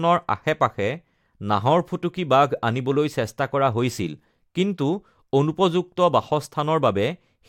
চনৰ আশে-পাশে নাহৰফুটুকী বাঘ আনিবলৈ চেষ্টা কৰা হৈছিল, কিন্তু অনুপযুক্ত বাসস্থানৰ বাবে